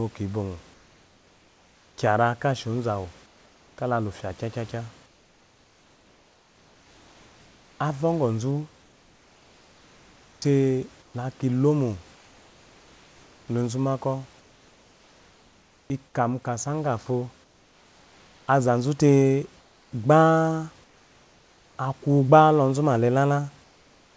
kibomo kyara kashi ozu awu kda lufia kyakya avulgɔzute laki lomo lozubakɔ ikamu kasa gafo zute laki lomo lozubakɔ ikamikasa gafo azazute gba akuwu gba alɔzumale lala